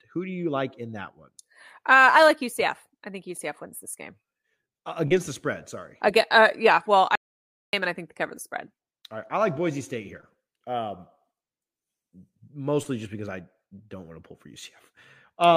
Who do you like in that one? Uh, I like UCF. I think UCF wins this game. Uh, against the spread, sorry. Again, uh, yeah. Well, I game, and I think they cover the spread. All right, I like Boise State here, um, mostly just because I don't want to pull for UCF.